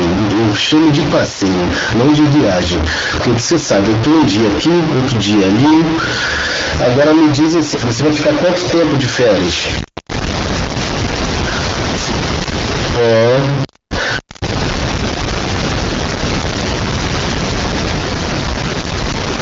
Eu chamo de passeio, não de viagem. Porque você sabe, eu tô um dia aqui, outro dia ali. Agora me diz assim, você vai ficar quanto tempo de férias? É,